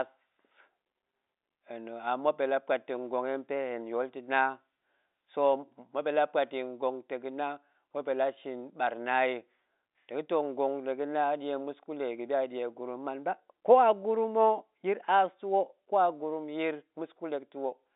a a muop nɗe la puat ta̱ ngong yen mpe hen yool ta̱ na, so muop ɗe la puat yi ngong ta̱ ga̱na muop ɗe la shin ɓarna yi, tong ga̱too ngong tong ga̱na ɗie muskule ga̱bi a ɗie gurum hen man ba, ko a gurum ho yir aas ta̱ wo ƙo a gurum yir muskule ta̱ wo,